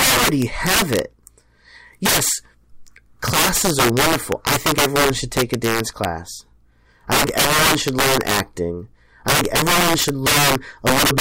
already have it. Yes, classes are wonderful. I think everyone should take a dance class. I think everyone should learn acting. I think everyone should learn a little bit